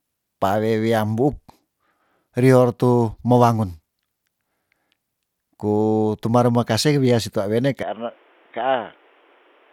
pa awe wiam buuk rior tu mewangun ku tumerema kaseh wia si te wene keerne kaa